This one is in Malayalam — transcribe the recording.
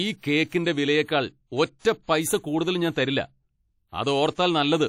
ഈ കേക്കിന്റെ വിലയേക്കാൾ ഒറ്റ പൈസ കൂടുതൽ ഞാൻ തരില്ല ! അത് ഓർത്താൽ നല്ലത്!